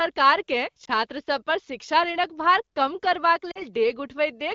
सरकारकेँ छात्रसभ पर शिक्षा ऋणक भार कम करबाकलेल डेग उठबैत